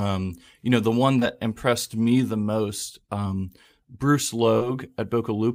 Um, you know, the one that impressed me the most, um, Bruce Logue at BoccaLupo